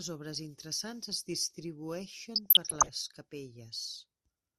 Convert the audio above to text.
obres interessants es distribueixen per les capelles.